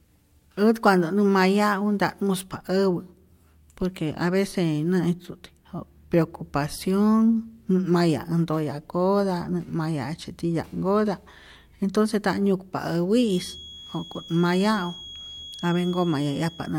Ät cuando't nä maya'u nta't muspa äwä, por que avece nä'ijtu't jok preocupacion, nä't maya' äj ntoyakota', nä't maya' jejtzye titya'mkota', intonce nta't nyukpa äwi'i, jo'ku't maya'u, tambien nkoma'yajyajpa't